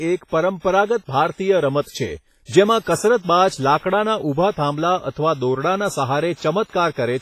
એક પરંપરાગત ભારતીય રમત છે જેમાં કસરતબાજ લાકડાના ઊભા થાંભલા અથવા દોરડાના સહારે ચમત્કાર કરે